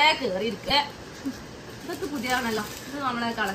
കേറി ഇരിക്കണത് ഇതൊക്കെ പുതിയതാണല്ലോ ഇത് നമ്മളെ